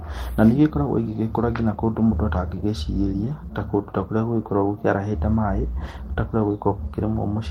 na nĩ igĩkoragwo igĩgĩkũra nginya kũndũ mũndũ atangĩgĩciriria ta kũndũ kũrĩa gũkoragwo gũkĩarahĩta maaĩ, ta kũrĩa gũgĩkoragwo gũkĩrĩmwo